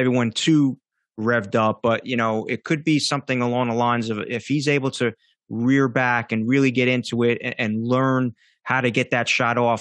everyone too revved up, but you know, it could be something along the lines of if he's able to rear back and really get into it and, and learn how to get that shot off